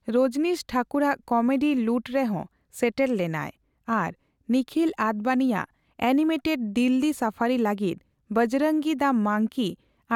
ᱨᱚᱡᱽᱱᱤᱥ ᱴᱷᱟᱠᱩᱨ ᱟᱜ ᱠᱚᱢᱮᱰᱤ ᱞᱩᱴᱷ ᱨᱮᱦᱚᱸ ᱥᱮᱴᱮᱨ ᱞᱮᱱᱟᱭ ᱟᱨ ᱱᱤᱠᱷᱤᱞ ᱟᱫᱽᱵᱟᱱᱤᱭᱟᱜ ᱮᱱᱤᱢᱮᱴᱮᱰ ᱫᱤᱞᱞᱤ ᱥᱟᱯᱷᱟᱨᱤ ᱞᱟᱹᱜᱤᱫ ᱵᱚᱡᱽᱨᱚᱝᱜᱤ ᱫᱟ ᱢᱟᱝᱠᱤ